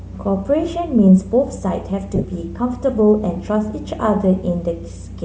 cooperation means both side have to be comfortable and trust each other in this